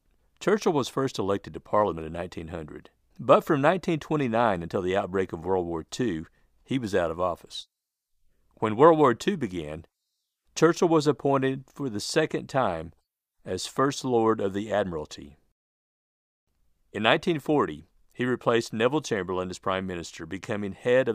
Churchill was first elected to Parliament in 1900 but from 1929 until the outbreak of World War II, he was out of office. When World War II began, Churchill was appointed for the second time as First Lord of the Admiralty. In 1940, he replaced Neville Chamberlain as Prime Minister, becoming head of